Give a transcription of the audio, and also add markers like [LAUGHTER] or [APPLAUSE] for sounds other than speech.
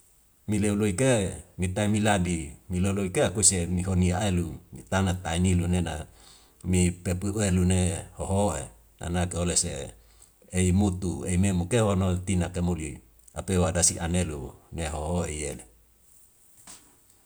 mileu loike miktai miladi milo loike akuise mihoni ailu ni tana taini lunena mi pepu elune hohoe anake oles [HESITATION] ei mutu ei memo ke wano tinaka muli apeu adasi anelu nehohoi yele.